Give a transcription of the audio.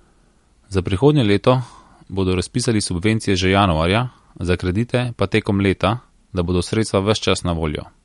Za prihodnje leto bodo razpisali subvencije že januarja, za kredite pa tekom leta, da bodo sredstva ves čas na voljo.